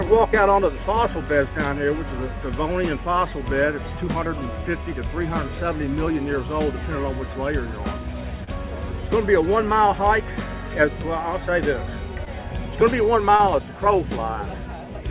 going to walk out onto the fossil beds down here, which is a Devonian fossil bed. It's 250 to 370 million years old, depending on which layer you're on going to be a one mile hike. As well, I'll say this. It's going to be one mile as the crow flies